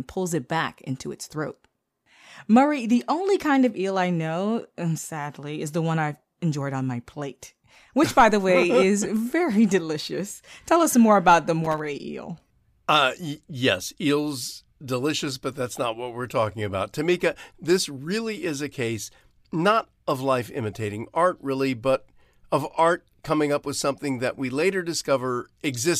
pulls it back into its throat. Murray, the only kind of eel I know, sadly, is the one I've enjoyed on my plate, which, by the way, is very delicious. Tell us more about the moray eel. Uh, y- yes, eels delicious, but that's not what we're talking about. Tamika, this really is a case not of life imitating art, really, but of art coming up with something that we later discover exists